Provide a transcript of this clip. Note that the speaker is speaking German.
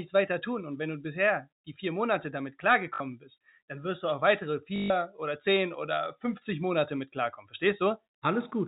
nichts weiter tun. Und wenn du bisher die vier Monate damit klargekommen bist, dann wirst du auch weitere vier oder zehn oder 50 Monate mit klarkommen. Verstehst du? Alles gut,